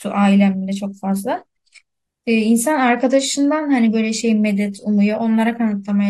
ailemle çok fazla. E, insan arkadaşından hani böyle şey medet umuyor. Onlara kanıtlamaya